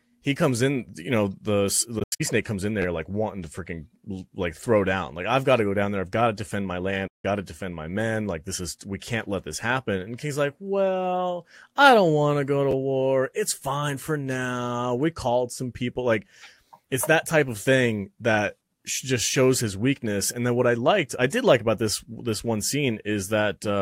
he comes in, you know, the the sea snake comes in there like wanting to freaking like throw down. Like I've got to go down there. I've got to defend my land. got to defend my men. Like this is we can't let this happen. And King's like, "Well, I don't want to go to war. It's fine for now. We called some people like it's that type of thing that just shows his weakness. And then what I liked, I did like about this this one scene is that